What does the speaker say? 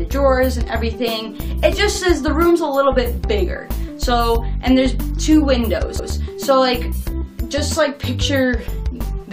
the drawers and everything. It just is the room's a little bit bigger. So, and there's two windows. So like, just like picture